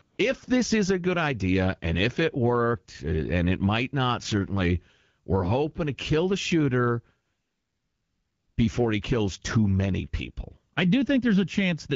If this is a good idea and if it worked uh, and it might not certainly, we're hoping to kill the shooter before he kills too many people. I do think there's a chance that